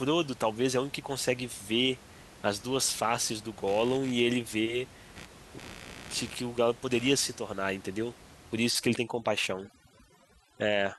Frodo talvez é o único que consegue ver as duas faces do Gollum e ele vê que, que o Gollum poderia se tornar, entendeu? Por isso que ele tem compaixão. É,